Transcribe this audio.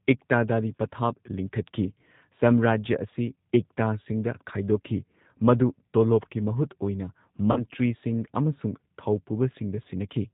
ꯏꯛꯇꯗꯥꯔꯤ ꯄꯊꯥꯞ ꯂꯤꯡꯈꯠꯈꯤ ꯁꯝꯔꯥꯖ꯭ꯌ ꯑꯁꯤ ꯏꯛꯇꯥꯁꯤꯡꯗ ꯈꯥꯢꯗꯣꯛꯈꯤ, ꯃꯗꯨ ꯇꯣꯂꯣꯞꯀꯤ ꯃꯍꯨꯠ ꯑꯣꯢꯅ ꯃꯟꯇ꯭ꯔꯤꯁꯤꯡ ꯑꯃꯁꯨꯡ ꯊꯧꯄꯨꯕꯁꯤꯡꯗ ꯁꯤꯟꯅꯈꯤ꯫